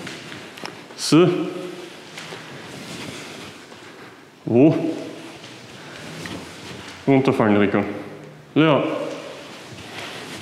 四、五，runterfallende Rico. Ja.